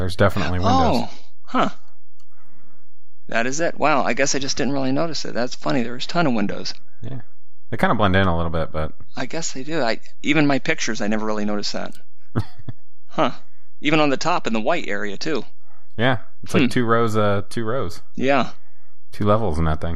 definitely oh, windows. Oh, huh. That is it. Wow. I guess I just didn't really notice it. That's funny. There's a ton of windows. Yeah. They kind of blend in a little bit, but I guess they do. I even my pictures, I never really noticed that. huh? Even on the top in the white area too. Yeah, it's like hmm. two rows. Uh, two rows. Yeah. Two levels in that thing.